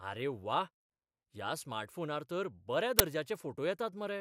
आरे वाह! ह्या स्मार्टफोनार तर बऱ्या दर्ज्याचे फोटो येतात मरे.